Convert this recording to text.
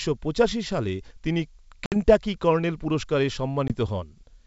পঁচাশি সালে, তিনি কেনটাকি কর্নেল পুরস্কারে সম্মানিত হন।